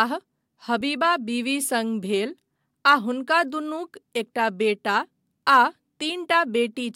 Habiba Bibi सङ्ग भेल आ हुनका दुनूक एकटा बेटा आ तीनटा बेटी